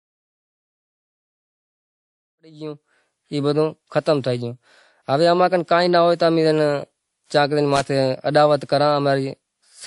مزوری رو ان آبادی رو ان سبزی رو تو باقی کام سے اگے ہی آپاں ناں کرنڑو سے بنی رو کرنڑو سے مائیٹاں ناں ہنبھالنڑا سے ان سوکراں ناں بھی